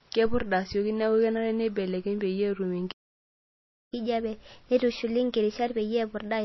Kepurda asioki neaku kenare neibelekenyi peyie etum enkijiape neitushuli nkirishat peyie epurda